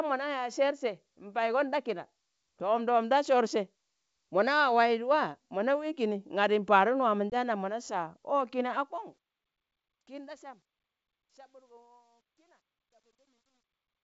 mana yaaz sẹẹr se npaigonɗa kina, tọọmdọm da sọrse mọna wayud waa mo na we̱e kini, in ade n'paadun waamonjaanam mona sa̱a, ọ kina a kon, kin ɗasam sabudgo kina sabudgo minim mu̱u,